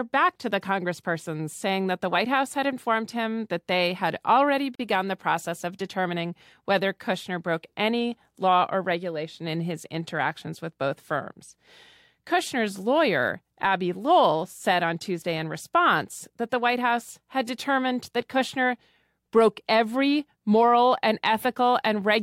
back to the congresspersons saying that the White House had informed him that they had already begun the process of determining whether Kushner broke any law or regulation in his interactions with both firms. Kushner's lawyer Abbe Lowell said on Tuesday in response that the White House had determined that Kushner broke every moral and ethical and